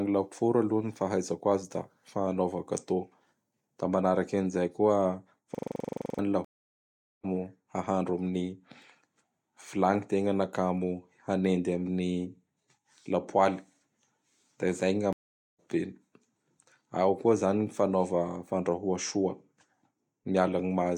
gny laforo aloha gny fahaizako azy da fanaova gateau; da manaraky an'izay koa, hany laha kamo hahandro amin' gny vilagny tegna na kamo hanendy amin' gny lapoaly; da izay amin' ankapobeny. Ao koa izany fanaova fandrahoa soa. Miala amin'ny